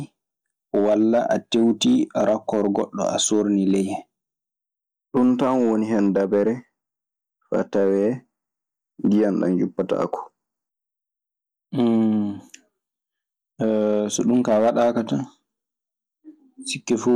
nii, walla a tewtii rakkoor goɗɗo, a soornii ley hen. Ɗun tan woni hen dabere faa tawee ndiyan ɗan yuppataako. So ɗun kaa waɗaaka tan, sikke fuu